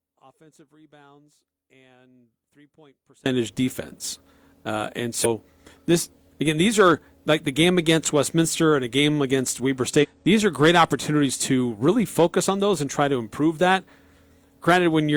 percentage defense. Uh, and so, this again, these are like the game against Westminster and a game against Weber State. These are great opportunities to really focus on those and try to improve that granted, when